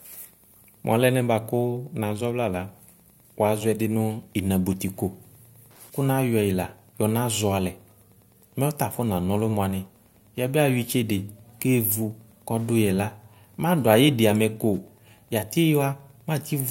Mu ale ne naʒɔ vla la wuaʒɔ ɛdinu ninabu ko. Ku nayɔ yila naʒɔ alɛ yɛbi ayɔ itsede kevu kɔduye la madu ayidi ameko yati wua mati